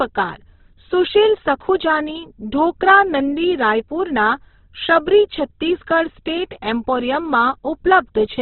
શિલ્પકાર સુશિલ સખુજાની ઢોક્રા નંદી રાયપુરના શબરી છત્તીસગઢ સ્ટેટ એમ્પોરિયમમાં ઉપલબ્ધ